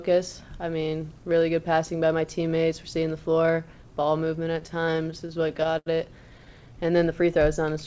focus. I mean, really good passing by my teammates. We're seeing the floor. Ball movement at times is what got it. And then the free throws down the